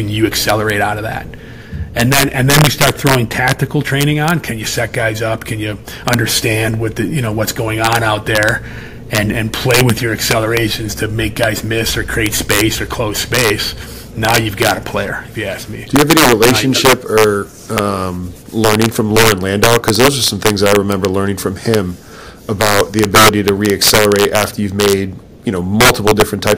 you accelerate out of that? and then and then we start throwing tactical training on. Can you set guys up? Can you understand what the you know what's going on out there? and, and play with your accelerations to make guys miss or create space or close space, now you've got a player, if you ask me. Do you have any relationship or um, learning from Loren Landow? Because those are some things I remember learning from him about the ability to reaccelerate after you've made you know multiple different types